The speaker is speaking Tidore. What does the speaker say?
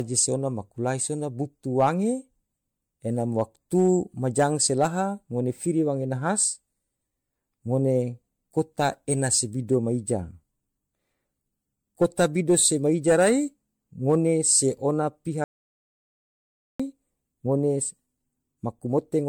waje se ona makulai sona butu wange enam waktu majang selaha ngone fidi wange nahas ngone kota ena sibido ma ija, kota bido sema ija rai ngone se ona pihak rimoi ngone maku mote